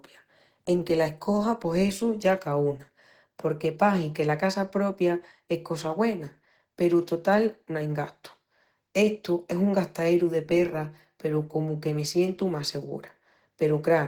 enque la escoja pos essu ya caúna. Porque pahi que la casa propia es cosa güena peru total no ain gastus, estu es un gastaeru de perras peru comu que me sientu más segura. Peru, craru,